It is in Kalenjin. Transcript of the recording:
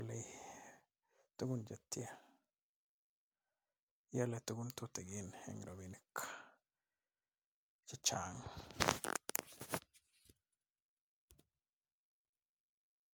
tugun chetiaa, ialei tugun tutigin eng robinik chechang'.